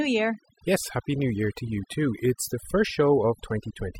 Year. Yes, Happy New Year to you too. It's the first show of 2022,